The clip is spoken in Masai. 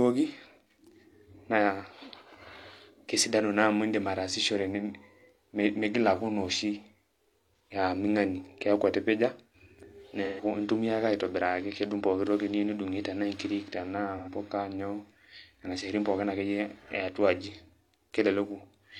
naa kesidanu naa amu iidim ataasishore migil aku enooshi, aming'ani. Keeku etipija, neeku intumia ake aitobiraki, kedung' pooki toki niyieu nidung'ie, tenaa nkirik, tenaa mpuka, nyoo, nena siaitin akeyie eatua aji.